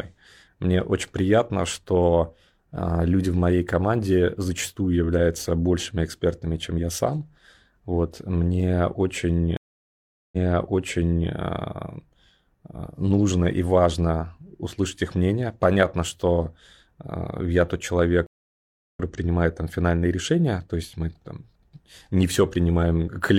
Мне очень приятно, что а, люди в моей команде зачастую являются большими экспертами, чем я сам. Вот, мне очень а, а, нужно и важно услышать их мнение. Понятно, что я тот человек, который принимает там финальные решения, то есть мы там не все принимаем